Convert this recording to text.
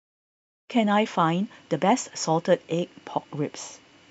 where can I find the best Salted Egg Pork Ribs